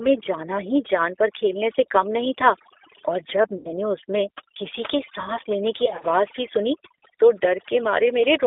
में जाना ही जान पर खेलने से कम नहीं था और जब मैंने उसमें किसी के साँस लेने की आवाज़ भी सुनी तो डर के मारे मेरे